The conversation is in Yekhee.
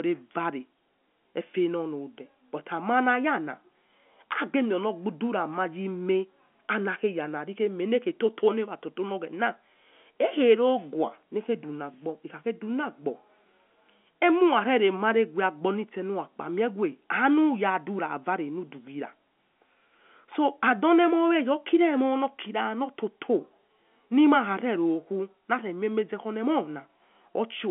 vare efe lonode but ama anayala uige miono rama yime khaia eme eleghe toto lewa toto leoghena eghe rogha leghe dunagbo ekhaghe dunagbo umuare mare mare agbosel luakpa meghu alu yadu ra vare ludughira and olemora oikere mon lototo nima nakha nero ghue na ne mai maze olemona